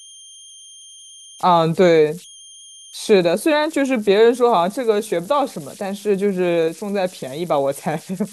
嗯，对，是的，虽然就是别人说好像这个学不到什么，但是就是重在便宜吧，我猜。